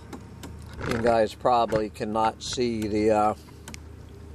guys probably cannot see the uh,